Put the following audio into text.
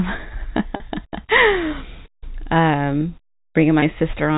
um, bringing my sister